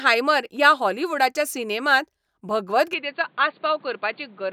"Oppenheimer" ह्या हॉलिवूडाच्या सिनेमांत भगवद्गीतेचो आस्पाव करपाची